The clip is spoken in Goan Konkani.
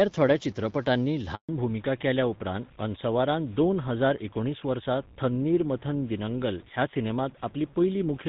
थोड्या चित्रपटांनी ल्हान भुमिका केल्या उपरांत अनसवारान दोन हजार एकुणीस वर्सा 'थन्नीर मथन दिनंगल' ह्या सिनेमांत आपली पयली मुखेल